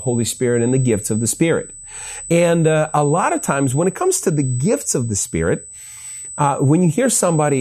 Holy Spirit and the gifts of the Spirit. And uh, a lot of times, when it comes to the gifts of the Spirit, uh, when you hear somebody